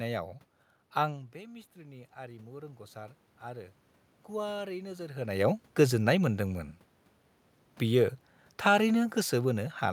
बानायनायाव आं बे मिस्थ्रिनि आरिमु रोंग'सार आरो गुवारै नोजोर होनायाव गोजोन्नाय मोन्दोंमोन। बियो थारैनो गोसो बोनो